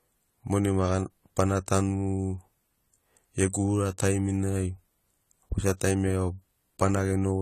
monai bana tanu mu. Gegu ura taiminai mogesna taimirii ai vau bana geno